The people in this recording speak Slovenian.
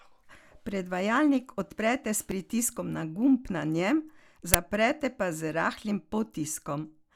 Predvajalnik odprete s pritiskom na gumb na njem, zaprete pa z rahlim potiskom.